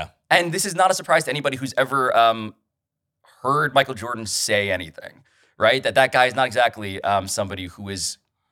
and this is not a surprise to anybody who's ever um, heard Michael Jordan say anything, right? That that guy is not exactly um, somebody who is